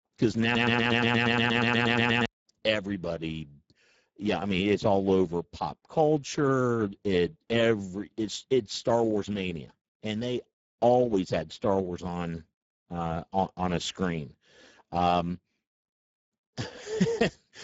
Because now Everybody, yeah, I mean, it's all over pop culture. It every it's it's Star Wars mania, and they always had Star Wars on uh, on on a screen. Um,